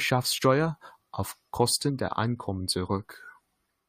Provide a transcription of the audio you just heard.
Körperschaftssteuer auf Kosten der Einkommen zurück.